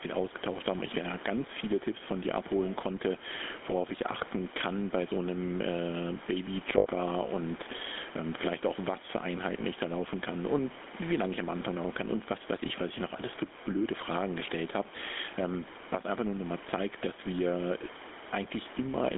viel ausgetauscht haben. Ich mir da ganz viele Tipps von dir abholen konnte, worauf ich achten kann bei so einem äh, Baby-Jogger und ähm, vielleicht auch, was für Einheiten ich da laufen kann und wie lange ich am Anfang laufen kann und was weiß ich, was ich noch alles für blöde Fragen gestellt habe. Ähm, was einfach nur nochmal zeigt, dass wir eigentlich immer